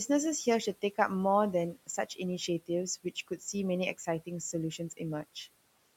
businesses here should take up more than such initiatives which could see many exciting solutions emerge